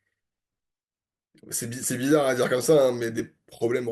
c'est bi- c'est bizarre à dire comme ça, hein, mais des problèmes